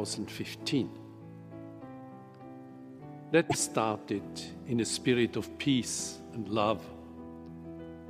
2015. Let us start it in a spirit of peace and love.